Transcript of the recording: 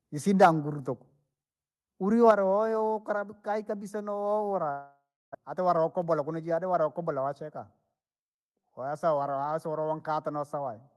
Isida nguru tuku, uliwala woyo kalabi kai- kabisa nowowulai, ata uwala wakobola kuno jia- aliwala wakobola wacheka, wasawala wasowankata nosowaye.